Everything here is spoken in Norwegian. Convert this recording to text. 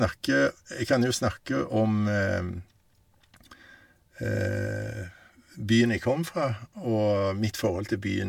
snakke Jeg kan jo snakke om byen jeg kom fra og mitt forhold til byen